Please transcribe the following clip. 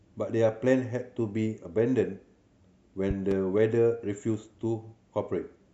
but their plan had to be abandoned when the weather refused to cooperate